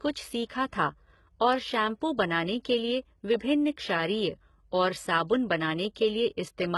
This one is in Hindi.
कुछ सीखा था और शैम्पू बनाने के लिए विभिन्न क्षारीय और साबुन बनाने के लिए इस्तेमाल